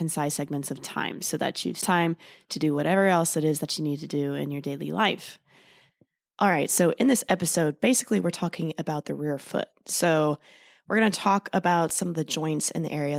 concise segments of time so that you've time to do whatever else it is that you need to do in your daily life. All right, so in this episode, basically we're talking about the rear foot. So we're going to talk about some of the joints in the area